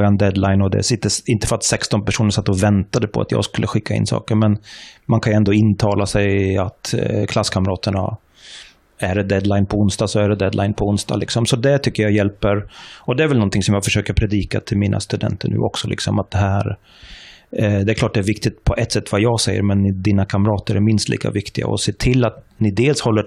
jag en deadline och det sitter, inte för att 16 personer satt och väntade på att jag skulle skicka in saker, men man kan ju ändå intala sig att eh, klasskamraterna är det deadline på onsdag så är det deadline på onsdag. Liksom. Så det tycker jag hjälper. Och det är väl någonting som jag försöker predika till mina studenter nu också. Liksom, att det, här, eh, det är klart det är viktigt på ett sätt vad jag säger, men dina kamrater är minst lika viktiga. Och se till att ni dels håller